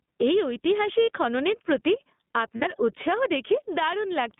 এই ঐতিহাসিক খননের প্রতি আপনার উৎসাহ দেখে দারুণ লাগছে!